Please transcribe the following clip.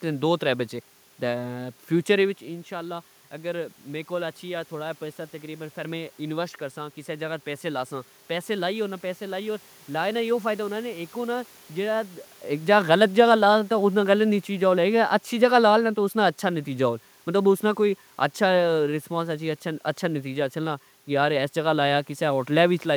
انے دو ترہ بچے تہ فیوچر اچ انشااللہ اگر جہ تھوڑا پیسا تقیبن فر میں انویسٹ کرساں پیسے لائیپیسے لائی او نا پیسے لائی او نا لائے نا یو فئدا ہونا نااک ہونا اک غلت جا لاوانا غلت نتیجا ہونا اک اچھی جگہ لاو نا اسنا اچھا نتیجا مطلب اسنا کوئی اچھا رسپونس اچھن اچھا نتیجا اچھن لایا کسہ ہوٹلہ وچ لائی